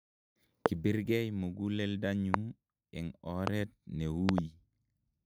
kibirgei muguleldonyu eng' oret ne ui